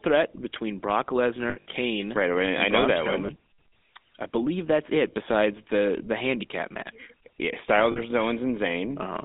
threat between Brock Lesnar, Kane, right? away. I know that Strowman. one. I believe that's it. Besides the the handicap match, yeah, Styles versus Owens and Zayn. Uh-huh.